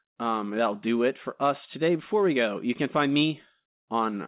Um, that'll do it for us today. Before we go, you can find me on